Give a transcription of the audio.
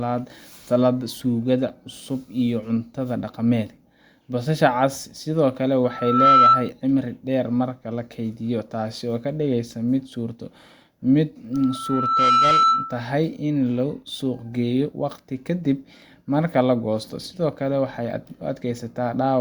salaadda, suugada cusub, iyo cunto dhaqameedka. Basasha cas sidoo kale waxay leedahay cimri dheer marka la keydiyo, taasoo ka dhigeysa mid ay suurtogal tahay in la suuq geeyo waqti ka dib marka la goosto. Sidoo kale, waxay u adkaysataa